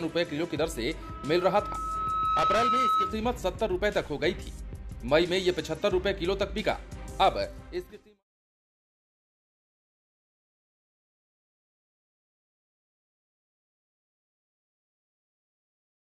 रूपए किलो की दर से मिल रहा था अप्रैल में इसकी कीमत सत्तर रूपए तक हो गई थी मई में ये पचहत्तर रूपए किलो तक बिका अब इसकी कीमत साठ रूपए है ब्रांडेड सरिया का भाव भी 10 से 12 रुपए प्रति किलो कम हो चुका है दरअसल दोनों सामग्री के दाम ऊंचाई पर पहुंचने के